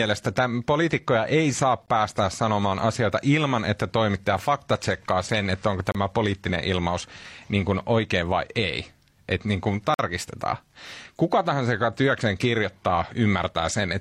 mielestä poliitikkoja ei saa päästä sanomaan asioita ilman, että toimittaja fakta tsekkaa sen, että onko tämä poliittinen ilmaus niin kuin oikein vai ei että niin kuin tarkistetaan. Kuka tahansa, joka työkseen kirjoittaa, ymmärtää sen, että